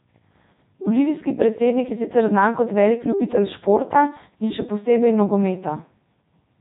Bolivijski predsednik je sicer znan kot velik ljubitelj športa in še posebej nogometa.